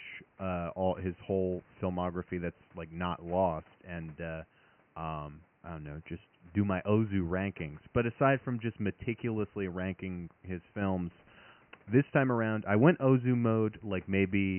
uh all his whole filmography that's like not lost and uh um I don't know, just do my Ozu rankings. But aside from just meticulously ranking his films, this time around I went Ozu mode like maybe